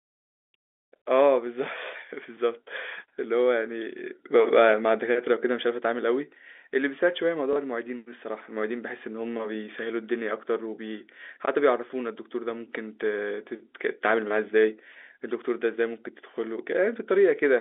اه بالظبط بالظبط اللي هو يعني ببقى مع الدكاترة وكده مش عارف اتعامل قوي اللي بيساعد شوية موضوع المعيدين الصراحة المعيدين بحس ان هم بيسهلوا الدنيا اكتر وبي حتى بيعرفونا الدكتور ده ممكن ت... تت- تتعامل معاه ازاي الدكتور ده ازاي ممكن تدخله ك- يعني بالطريقة كده